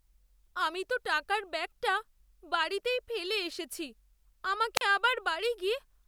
আমি তো টাকার ব্যাগটা বাড়িতেই ফেলে এসেছি। আমাকে আবার বাড়ি গিয়ে